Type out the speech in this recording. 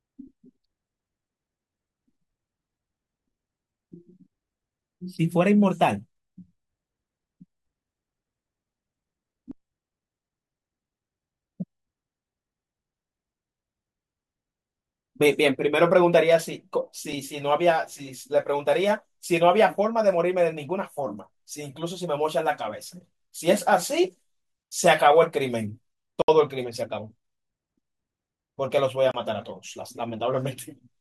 Si fuera inmortal. Bien, bien, primero preguntaría si, co- si, si no había, si le preguntaría si no había forma de morirme de ninguna forma, si incluso si me mochan la cabeza. Si es así, se acabó el crimen. Todo el crimen se acabó, porque los voy a matar a todos, las- lamentablemente.